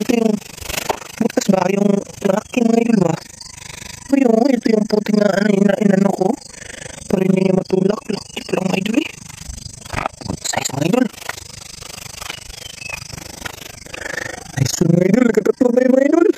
Ito yung butas ba? Yung malaki mga idol ba? O ito yung puting na ano, ina, inano ko. Para hindi niya matulak. Laki pa lang mga idol eh. Good size mga idol. Nice one mga idol. Nakatatlo tayo mga idol.